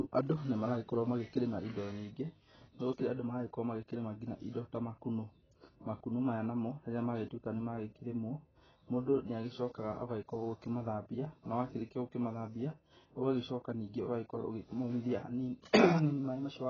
andũ nimaragĩkorwo magĩkĩrima indo nyingĩ. Nĩgũkĩrĩ andũ maragĩkorwo makĩrĩma nginya indo ta makunũ. Makunũ maya namo rĩrĩa magĩtuĩkaga nĩmagĩkĩrĩmwa, mũndũ nĩ agĩcokaga agĩũka gũkĩmathambia, na wakĩrĩkia gũkĩmathambia ũgagĩcoka ningĩ ũgakorwo ũkĩmomithia hanini hanini maĩ macio